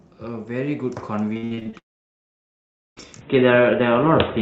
a very good convenient okay there are there are a lot of things